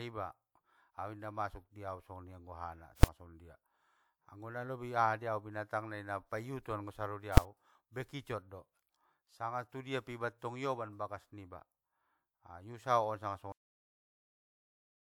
iba, au inda masuk diaui songon di ahana sanga songondia, anggo nalobi aha diau binatang nai paiuton anggo saro diau, bekicot do. Sanga tudia iba pe tong ioban bagas niba, iusaho on sanga songondia,